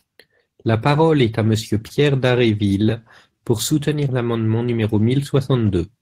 La parole est à Monsieur Pierre Dharréville, pour soutenir l’amendement numéro mille soixante-deux.